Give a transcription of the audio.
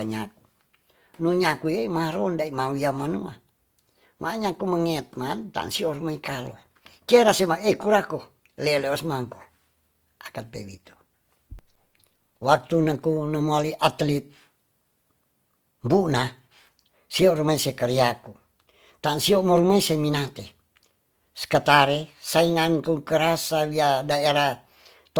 wanya nunyaku yaai ma ronda ma wia manua ma nyaku ma ngekman tan sior mai kala kiera sema eku rako leleos man akat pe itu waktu neku nenguali akelit buna sio rumai se karia tu tan sio ma rumai se minate seketare sainganku kera sa ya daerah